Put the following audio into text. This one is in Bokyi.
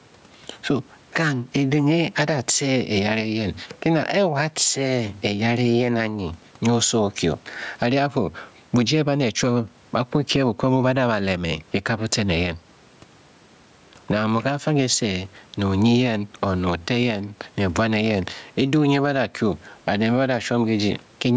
aso kan erenghe a da tce eyare yen ke na ke wo a tce eyare eyen anyi nyi oso o-kyio. a ri afu bujie baned chuo ba kwu kye bukib mbu ba da ba leme kika butcen eyen nang amu kafa Kise ne onyi yen or ne oye yen ne buan eyen. edu nyi ba da Kyu. baned mbe da shuom kijii ki